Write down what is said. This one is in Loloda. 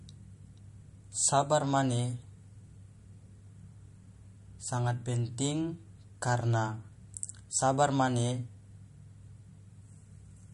sabar mane sangat penting karna sabar mane